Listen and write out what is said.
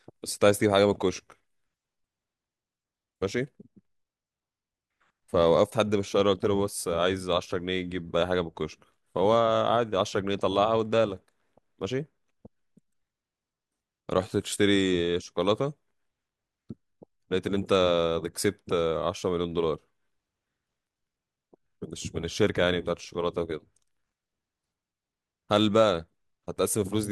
بس انت عايز تجيب حاجه من الكشك ماشي فوقفت حد في الشارع قلت له بص عايز 10 جنيه تجيب اي حاجه من الكشك فهو عادي 10 جنيه طلعها واداها لك ماشي رحت تشتري شوكولاته لقيت ان انت كسبت 10 مليون دولار من الش- من الشركه يعني بتاعت الشوكولاته وكده هل بقى هتقسم الفلوس دي